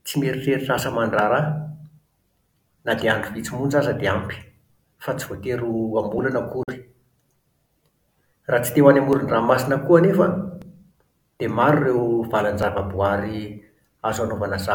Tsy mieritreritra asa aman-draharaha. Na dia andro vitsy monja aza dia ampy. Fa tsy voatery ho am-bolana akory. Raha tsy te-ho any amoron-dranomasina koa anefa an, dia maro ireo valan-javaboary azo anaovana